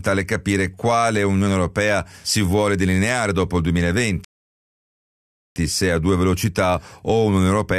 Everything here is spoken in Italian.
capire quale Unione Europea si vuole delineare dopo il 2020, se a due velocità o un'Unione Europea